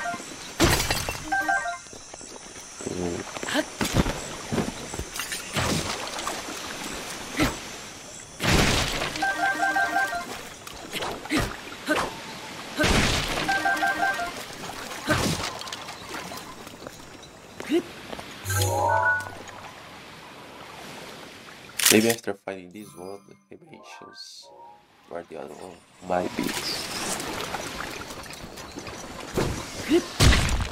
Maybe after finding this one, Hemations, where the other one, might be.